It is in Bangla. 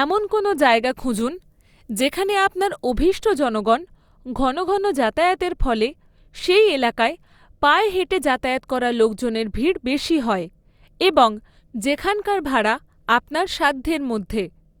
এমন কোনো জায়গা খুঁজুন, যেখানে আপনার অভীষ্ট জনগণ ঘনঘন যাতায়াতের ফলে সেই এলাকায় পায়ে হেঁটে যাতায়াত করা লোকজনের ভিড় বেশি হয় এবং যেখানকার ভাড়া আপনার সাধ্যের মধ্যে।